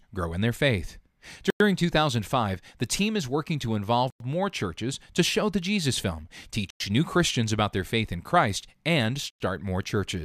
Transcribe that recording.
grow in their faith. During 2005, the team is working to involve more churches to show the Jesus film, teach new Christians about their faith in Christ, and start more churches.